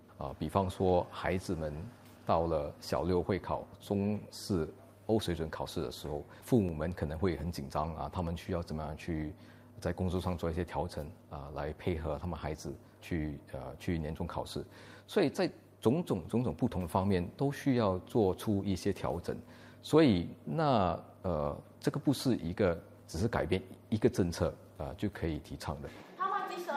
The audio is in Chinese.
啊？比方说，孩子们到了小六会考中、四欧水准考试的时候，父母们可能会很紧张啊。他们需要怎么样去在工作上做一些调整啊，来配合他们孩子去呃去年终考试。所以在种种种种不同的方面，都需要做出一些调整。所以那呃，这个不是一个只是改变一个政策啊就可以提倡的。